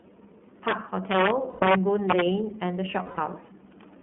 Park Hotel Rangoon Lane and The Shophouse